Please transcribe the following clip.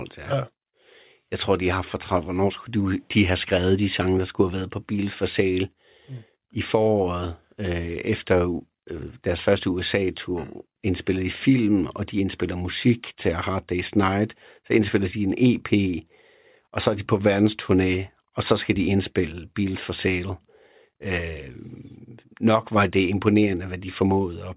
ja. ja. Jeg tror, de har haft for travlt. Hvornår skulle de, de have skrevet de sange, der skulle have været på Beatles for sale mm. i foråret, øh, efter øh, deres første USA-tur, indspiller i film, og de indspiller musik til A Hard Day's Night, så indspiller de en EP, og så er de på verdensturné, og så skal de indspille Beatles for Sale øh, nok var det imponerende, hvad de formåede op,